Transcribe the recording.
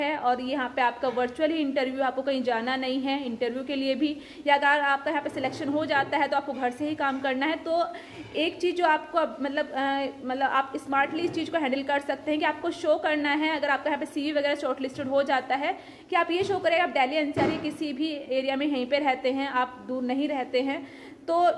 है और यहाँ पर आपका वर्चुअल इंटरव्यू आपको कहीं जाना नहीं है इंटरव्यू के लिए भी या अगर आपका यहाँ पर सिलेक्शन हो जाता है तो आपको घर से ही काम करना है तो एक चीज़ जो आपको मतलब मतलब आप स्मार्टली इस चीज़ को हैंडल कर सकते हैं कि आपको शो करना है अगर आपका यहाँ पे सी वगैरह शॉर्ट हो जाता है कि आप ये शो करें आप डेली एनसीआर किस किसी भी एरिया में यहीं पे रहते हैं आप दूर नहीं रहते हैं तो